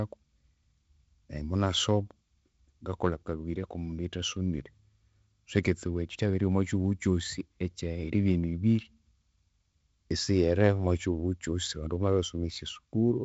nayi munasoma. Ngakolha akabiri akomundu oyuthasomire. So, ekyitsibu ekyu kyabiribya omwakyihugho kyoosi ekyeribya emibiri, isiyirihu omwakyihugho kyosi. Abandu bamabiyasoma esyasukuru,